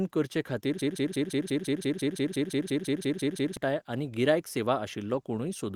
करचेखातीर कुशळटाय आनी गिरायक सेवा आशिल्लो कोणूय सोदून